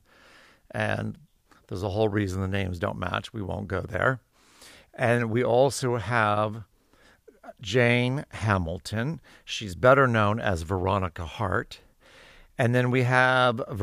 And there's a whole reason the names don't match. We won't go there. And we also have Jane Hamilton. She's better known as Veronica Hart. And then we have